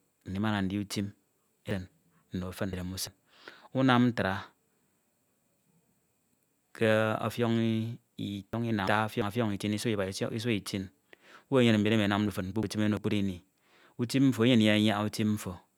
ndifiak ndi utim nno tin, unam ntra, ke ọfiọñ Ita, ọfiọñ unañ ofioñ Itin, Isua Iba, Isua Itin unyenyene mbin emi enamde utim eno fin kpukpru ini. Utim mfo enyem ndiyiayiaña utim mfo.